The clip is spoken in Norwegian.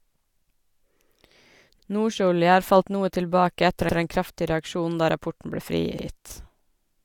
Nordsjø-olje har falt noe tilbake etter den kraftige reaksjonen da rapporten ble frigitt.